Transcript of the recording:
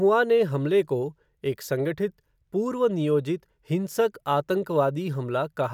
ने हमले को "एक संगठित, पूर्व नियोजित हिंसक आतंकवादी हमला" कहा।